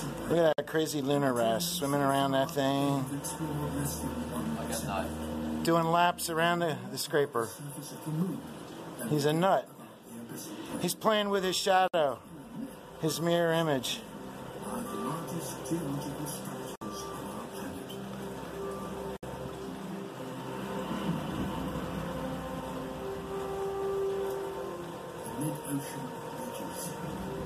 planet. Look at that crazy lunar wrasse, swimming around that thing. not. Doing laps around the, the scraper. He's a nut. He's playing with his shadow, his mirror image. mid-ocean edges.